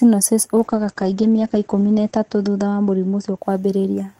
calcinosis ũkaga kaingĩ mĩaka ikũmi na ĩtatũ thutha wa mũrimũ ũcio kwambĩrĩria.